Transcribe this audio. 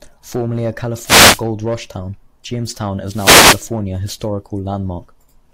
Formerly a California Gold Rush town, Jamestown is now a California Historical Landmark.